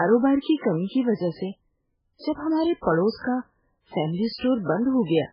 کاروبار کی کمی کی وجہ سے جب ہمارے پڑوس کا فیملی اسٹور بند ہو گیا